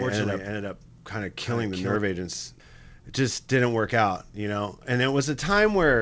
unfortunately, I ended up kind of killing the nerve agents. It just didn't work out, you know. And it was a time where